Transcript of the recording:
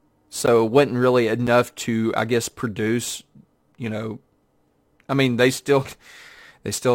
so it wasn't really enough to, I guess, produce. You know, I mean, they still, they still